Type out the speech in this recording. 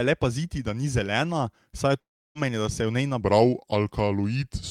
je le paziti, da ni zelena, saj je znamenje, da se je v njej nabral alkaloid